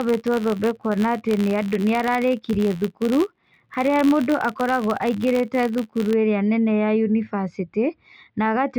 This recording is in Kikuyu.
ombĩtwo thũmbĩ kuona atĩ nĩararĩkirie thukuru harĩa mũndũ akoragwo aingĩrĩte thukuru ĩrĩa nene ya yunibasĩtĩ na agatwĩka